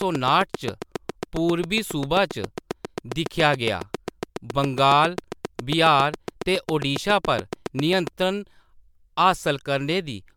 सौ नाह्ट च पूरबी सूबा च दिक्खेया गेआ, बंगाल, बिहार ते ओडिशा पर नियंत्रण हासल करने दी